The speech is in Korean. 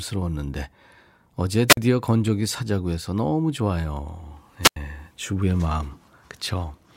조심스러웠는데 어제 드디어 건조기 사자고 해서 너무 좋아요. 예, 주부의 마음. 그쵸?